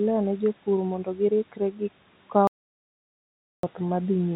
mbolea ne jopur mondo girikre gi kawo koth ma dhi